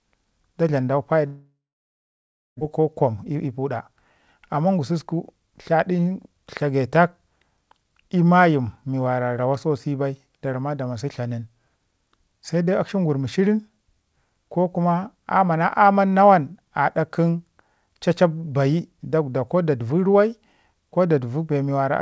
da dlam dau paida ko kwam ii puda. Amman gususku tladin shirin tla gətak ii mayim wara rawa sosai bai da ramma da masi tla nin, se akshi ngurmi shirin ko kuma amana aman nawan aɗa kən cacap bayi ko da dəvo ruwai ko da dəvo bee wara